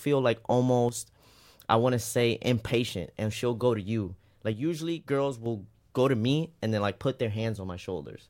feel like almost, I want to say, impatient and she'll go to you. Like, usually girls will go to me and then like put their hands on my shoulders